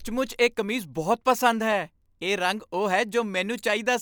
ਸੱਚਮੁੱਚ ਇਹ ਕਮੀਜ਼ ਬਹੁਤ ਪਸੰਦ ਹੈ। ਇਹ ਰੰਗ ਉਹ ਹੈ ਜੋ ਮੈਨੂੰ ਚਾਹੀਦਾ